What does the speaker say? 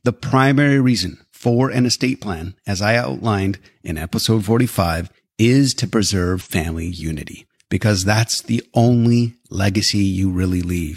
the primary reason for an estate plan, as I outlined in episode 45, is to preserve family unity because that's the only legacy you really leave.